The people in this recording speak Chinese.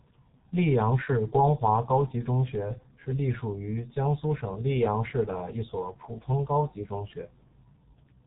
溧阳市光华高级中学是隶属于江苏省溧阳市的一所普通高级中学。